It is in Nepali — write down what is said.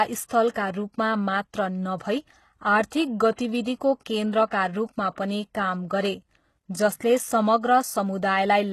पूजास्थलका रूपमा मात्र नभई आर्थिक गतिविधिको केन्द्रका रूपमा पनि काम गरे, जसले समग्र समुदायलाई